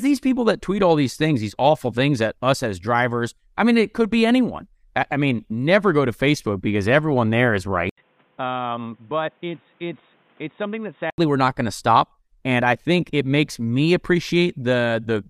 these people that tweet all these things, these awful things at us as drivers. I mean, it could be anyone I mean, never go to Facebook because everyone there is right. Um, but it's it's it's something that sadly we're not going to stop. And I think it makes me appreciate the the